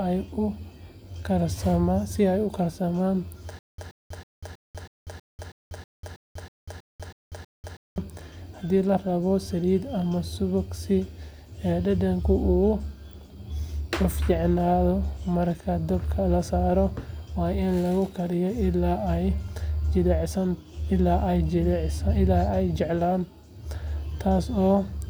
ay u karsamaandabadeed haddii la rabo saliid ama subag si dhadhanka uu u fiicnaadomarka dabka la saaro waa in lagu kariyaa ilaa ay jilcaan taasoo